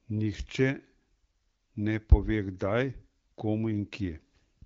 Nihče ne pove kdaj, komu in kje!